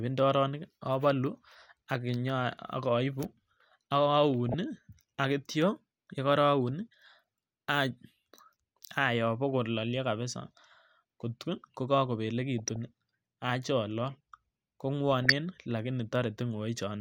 chebindoronik obolu ak inyoa ak oibu ak ounii aityo yekoroun nii ayoo bokololio kabisa kotko yekokobelekitun acholol kogwonen nii lakini tore tinggoek